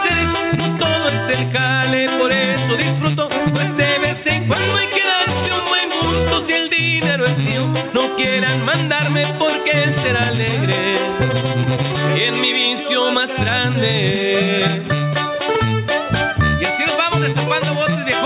No todo es el jale, por eso disfruto. Pues de vez en cuando hay que darse un buen gusto. Si el dinero es mío, no quieran mandarme porque él será alegre. Y en mi vicio más grande. Y así nos vamos destapando.